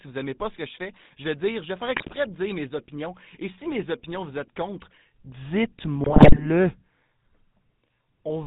si vous aimez pas ce que je fais. Je vais dire, je vais faire exprès de dire mes opinions et si mes opinions vous êtes contre, dites-moi-le. On